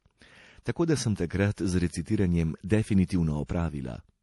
Tako da sem takrat z recitiranjem definitivno opravila.